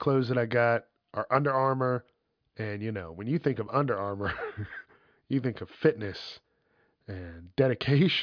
clothes that I got are Under Armour. And, you know, when you think of Under Armour, you think of fitness and dedication